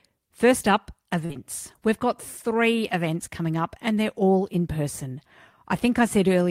First up, events. We've got three events coming up, and they're all in person. I think I said earlier